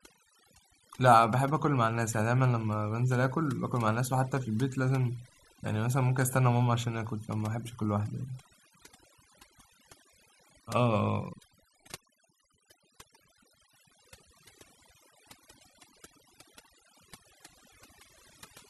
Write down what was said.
لا بحب اكل مع الناس يعني دايما لما بنزل اكل باكل مع الناس وحتى في البيت لازم يعني مثلا ممكن استنى ماما عشان اكل فما بحبش اكل لوحدي يعني اه